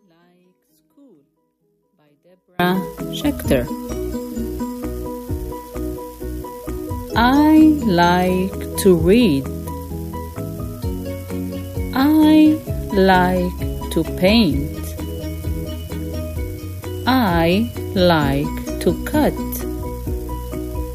Deborah Schecter. I like to read. I like to paint. I like to cut.